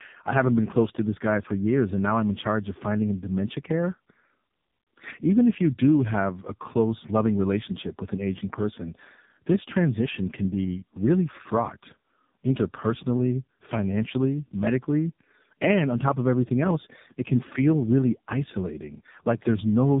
I haven't been close to this guy for years, and now I'm in charge of finding him dementia care. Even if you do have a close, loving relationship with an aging person, this transition can be really fraught interpersonally, financially, medically, and on top of everything else, it can feel really isolating, like there's no